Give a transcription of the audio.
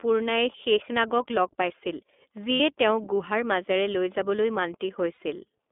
ঋতুপূৰ্ণাই শেশনাগক লগ পাইছিল যিয়ে তেওঁক গুহাৰ মাজেৰে লৈ যাবলৈ মান্তি হৈছিল।